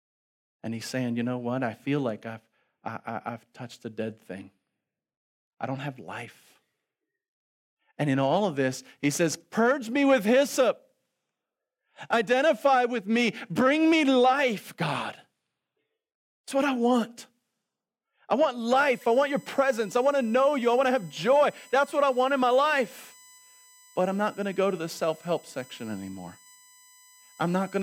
And he's saying, You know what? I feel like I've, I, I, I've touched a dead thing. I don't have life. And in all of this, he says, Purge me with hyssop. Identify with me. Bring me life, God. That's what I want. I want life. I want your presence. I want to know you. I want to have joy. That's what I want in my life. But I'm not going to go to the self help section anymore. I'm not going